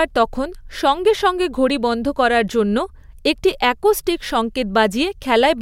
তখন সঙ্গে সঙ্গে ঘড়ি বন্ধ করার জন্য একটি অ্যাকোস্টিক সংকেত বাজিয়ে খেলায়